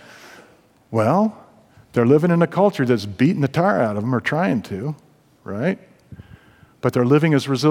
Well, they're living in a culture that's beating the tar out of them or trying to, right? But they're living as resilient